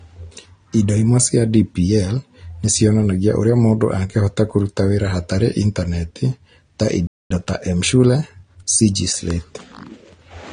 Indo imwe cia DPL nĩ cionanagia ũrĩa mũndũ angĩhota kũruta wĩra hatarĩ Intaneti, ta indo ta M-Shule, CG Slate.